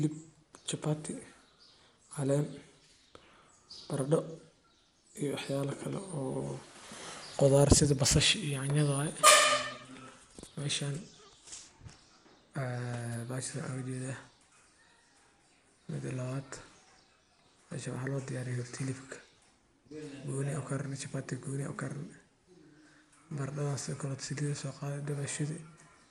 hilib chapati, caleyn, barado iyo waxyala kala o khudar sida basasha yanya waya meshan maxa ujeda bahasha midi labad meshan waxa lodiyariyo hilbka goni a u karini chapati iga goni a ukarini baradas sido kale salid a soqadi daba shidi